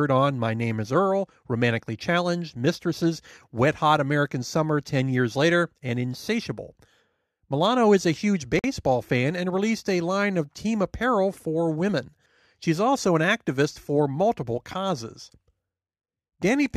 on My Name is Earl, Romantically Challenged, Mistresses, Wet Hot American Summer 10 Years Later, and Insatiable. Milano is a huge baseball fan and released a line of team apparel for women. She's also an activist for multiple causes. Danny